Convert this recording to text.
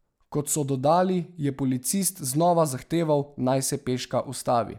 Kot so dodali, je policist znova zahteval, naj se peška ustavi.